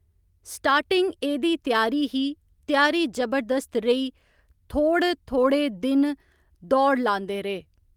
Starting एह्दी त्यारी ही त्यारी जबरदस्त रेही थोह्ड़ थोह्ड़े दिन दौड़ लांदे रेह्।